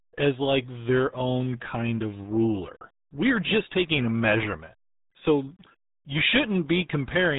as like their own kind of ruler. We're just taking a measurement. So you shouldn't be comparing